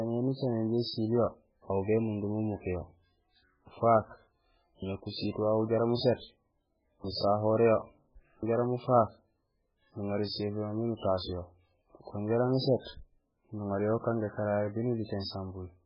néni ucaméén ésiilyo, aw bémundum umuk yo, ufaak nuñak usiit wawu jaraam uséét, nusahor yo jaraam ufaak nuŋar éséfuno miin utaas yo bunjaraam ését nuŋar yo ukaan gakarari biin ulitéén sambun